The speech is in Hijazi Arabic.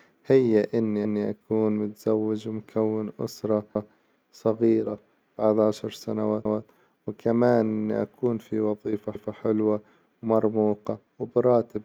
هي إني أكون متزوج ومكون أسرة صغيرة بعد عشر سنوات، وكمان إني أكون في وظيفة حلوة ومرموقة وبراتب